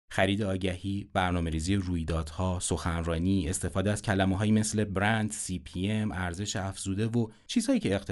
خرید آگهی، برنامه ریزی رویدادها، سخنرانی، استفاده از کلمه های مثل برند، سی پی ام، ارزش افزوده و چیزهایی که